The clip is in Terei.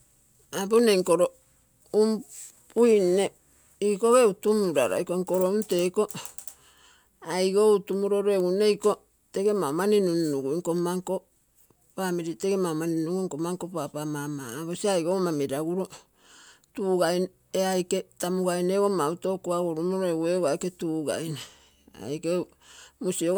Apo nne nkoio umm buin. Nne ikoge utumulara iko nkoio umm teiko aigou tumolo reguli nne iko mani nunugui nko family tege maumani nunugui nkonmanko papamama apoc aigai ama meraguio tuu gaine ee aike tumugaine ogo mau tou kuago ulumoio egu ee ogo aike tugaine aigou muusiogo